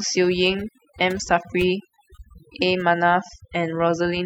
Siew Ying M Saffri A Manaf and Rosaline